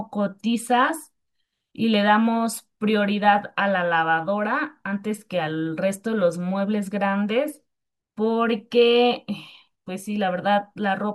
cotizas? y le damos prioridad a la lavadora antes que al resto de los muebles grandes, porque, pues sí, la verdad, la ropa